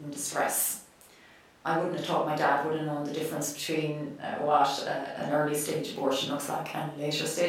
in distress. I wouldn't have thought my dad would have known the difference between uh, what uh, an early stage abortion looks like and a later stage